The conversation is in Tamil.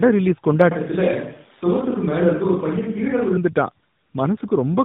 ரிலீஸ் கொண்டாட்டத்துல சுவத்துக்கு மேல இருந்து ஒரு பையன் கீழ விழுந்துட்டான். மனசுக்கு ரொம்ப